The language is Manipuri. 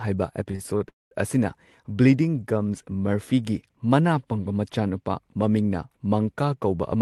ꯍꯥꯢꯕ ꯑꯦꯄꯤꯁꯣꯗ ꯑꯁꯤꯅ ꯕ꯭ꯂꯤꯗꯤꯡ ꯒꯝ ꯃꯔꯐꯤꯒꯤ ꯃꯅꯥ ꯄꯪꯕ ꯃꯆꯥꯅꯨꯄꯥ ꯃꯃꯤꯡꯅ ꯃꯪꯀꯥ ꯀꯧꯕ ꯑꯃ